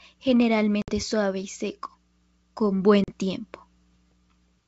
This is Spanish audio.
generalmente suave y seco, con buen tiempo.